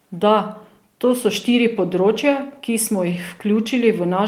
Da, to so štiri področja, ki smo jih vključili v